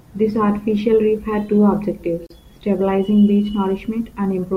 This artificial reef had two objectives: stabilizing beach nourishment and